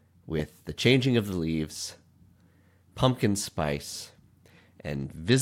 with the changing of the leaves, pumpkin spice, and visible